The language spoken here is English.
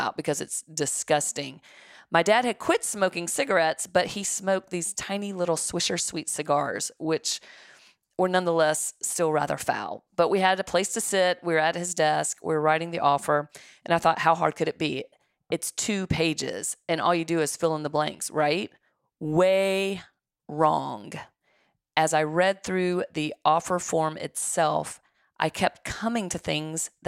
about because it's disgusting. My dad had quit smoking cigarettes, but he smoked these tiny little Swisher Sweet cigars, which were nonetheless still rather foul. But we had a place to sit. We were at his desk. We were writing the offer. And I thought, how hard could it be? It's two pages, and all you do is fill in the blanks, right? Way wrong. As I read through the offer form itself, I kept coming to things